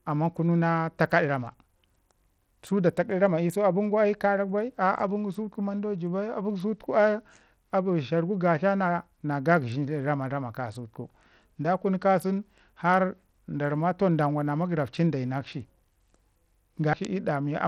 amma kunu na takaɗ ramma su da takdi rama ii sau ai karak bai abən gu sau ai mandau jəb bai, abən gu sau sharr gu gatla na gəgəshin rama rama ka sutuku da kunu kasan da ramma toh dan gwa na magərafcin dayi nakshi dayinakshi ɗa mi